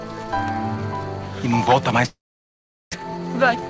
E não volta mais Vai.